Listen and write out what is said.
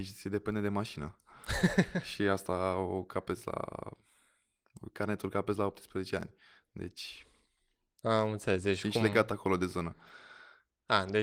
se depinde de mașină. și asta o capeți la... Canetul capeți la 18 ani. Deci... Am înțeles. Deci ești cum... legat acolo de zonă. A, deci